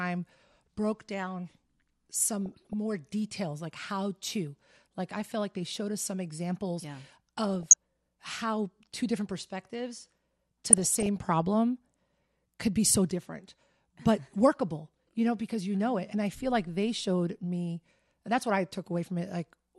time, broke down some more details, like how to. Like, I feel like they showed us some examples yeah. of how two different perspectives to the same problem could be so different, but workable, you know, because you know it. And I feel like they showed me, that's what I took away from it. Like,